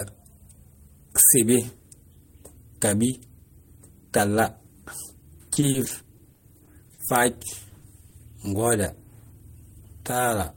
gsibi, ghabi, gtahla, jiif, faaj, ngooda, gtahla,